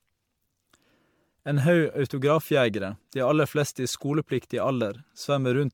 En haug autografjegere, de aller fleste i skolepliktig alder, svermer rundt